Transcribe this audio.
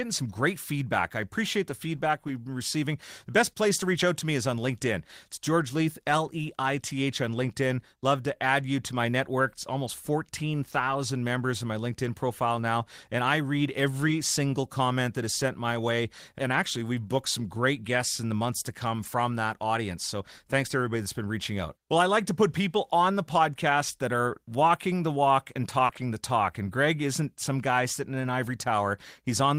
getting some great feedback. I appreciate the feedback we've been receiving. The best place to reach out to me is on LinkedIn. It's George Leith, L E I T H on LinkedIn. Love to add you to my network. It's almost 14,000 members in my LinkedIn profile now. And I read every single comment that is sent my way. And actually, we've booked some great guests in the months to come from that audience. So thanks to everybody that's been reaching out. Well, I like to put people on the podcast that are walking the walk and talking the talk. And Greg isn't some guy sitting in an ivory tower. He's on